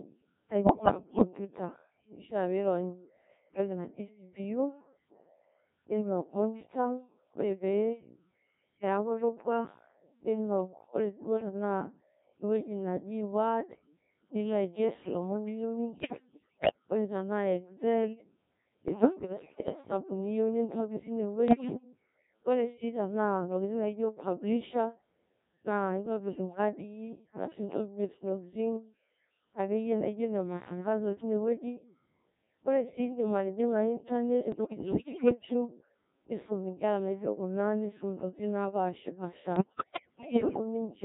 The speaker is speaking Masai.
aainua enkopyuta. Eishaa pee irony entoki naji CPU ninok monitor, ore pee eaku etopua, ninok oree duo tanaa ewueji naji word, nilo aiger ilomon liyou ninger, ore tana Excel nintobir esabu niyou nintobir teine wueji. Ore sii tana intokitin naijo publishers naa intobir inkadii ashu intobir intokitin ake iyie joiye ine matangazo teine wueji. Ore sii indim atijing'a internet nilo ewueji naji YouTube nisum inkera naijo Kuna, nisum intokitin napashapasha. Neyioulou ninche